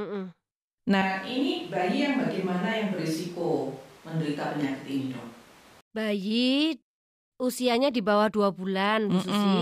-mm. Nah, ini bayi yang bagaimana yang berisiko menderita penyakit ini, Dok? Bayi usianya di bawah dua bulan, Bu mm -mm. Susi,